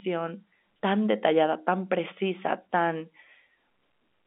información tan detallada, tan precisa, tan...